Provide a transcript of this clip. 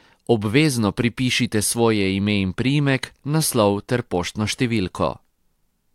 Obvezno pripišite svoje ime in priimek, naslov ter poštno številko.